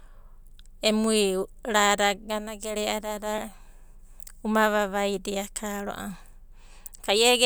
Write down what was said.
emui rada ganagere'adada uma vavaida akaro'ava. Inoka ai